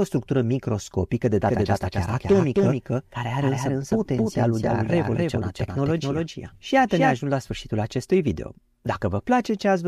o structură microscopică, de data aceasta chiar atomică, care are însă potențialul de a revoluționa tehnologia. Și iată ne ajung la sfârșitul acestui video. Dacă vă place ce ați